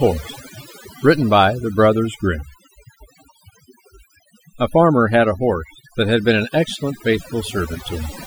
Horse, written by the Brothers Grimm. A farmer had a horse that had been an excellent, faithful servant to him,